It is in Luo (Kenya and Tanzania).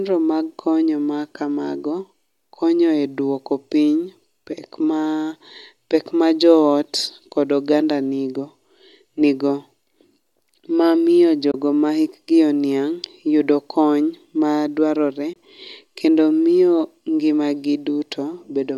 mag konyo makamago konyo e duoko piny pek ma pek ma joot kod oganda ni go ni go mamiyo jogo ma hikgi oniang' yudo kony maduarore kendo miyo ngimagi duto bedo